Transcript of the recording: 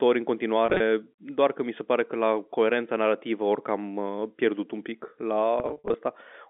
în continuare, doar că mi se pare că la coerența narrativă oricam am uh, pierdut un pic la ăsta.